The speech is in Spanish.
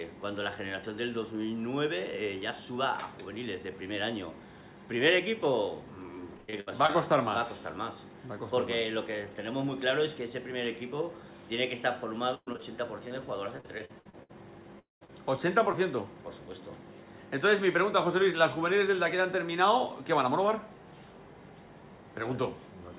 cuando la generación del 2009 eh, ya suba a juveniles de primer año. Primer equipo mm, tiene que pasar. Va a costar más. Va a costar más. porque lo que tenemos muy claro es que ese primer equipo tiene que estar formado un 80% de jugadores de p ¿80%? Por supuesto. Entonces mi pregunta, José Luis, ¿las juveniles del Daquera han terminado? ¿Qué van a Monobar? Pregunto